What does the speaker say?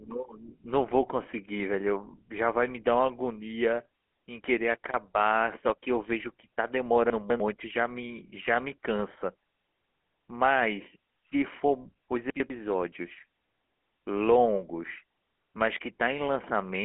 Não, não vou conseguir, velho. Já vai me dar uma agonia em querer acabar, só que eu vejo que tá demorando muito, já me, já me cansa. Mas se for os episódios longos, mas que tá em lançamento